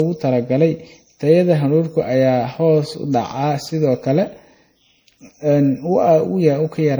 talagalay, tayada hadhuudhka ayaa hoos u dhacda, sidoo kale haddii uu ka